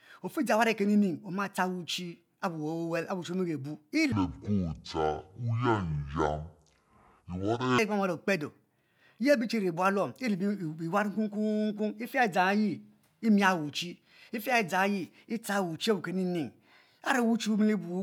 ofi dzang warr ayi kening oma tchar wuchi abu wu wel wuwel abuche wumi ge bu, elebki otchar wuyiam yiam warr aye imamal okpedo ye be be iri bualo iri le biwarr nku ku kun afe adzang eyie emia wuchi apie adzang yi ipia wuchi abu kenunu are wuchi wu mili bu